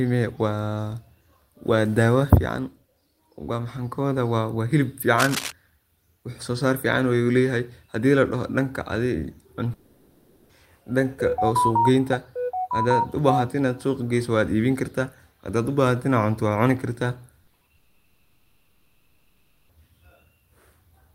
eh, wa dawo fican wa mxan kawada hilib fican wax sosar fican ayu leyahay, hadi adhi ladoho danka suq geynta hadad ubahato inad suqa geyso wad ibini karta hadad ubahato inad cunto wad cuni karta